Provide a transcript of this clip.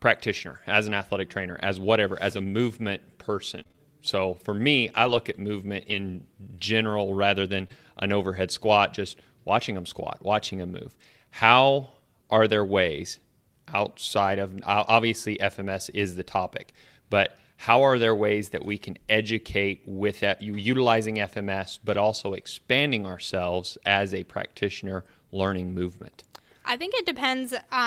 practitioner, as an athletic trainer, as whatever, as a movement person, so for me, I look at movement in general rather than an overhead squat, just watching them squat, watching them move. How are there ways outside of obviously FMS is the topic, but how are there ways that we can educate with that utilizing FMS, but also expanding ourselves as a practitioner learning movement? I think it depends